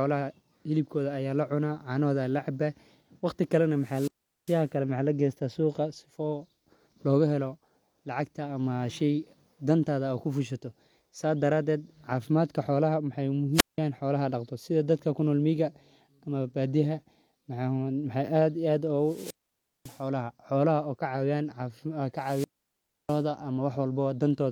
ka helayan dadka rer badiyaha ah marki ee xolaha sifican xolaha waa laga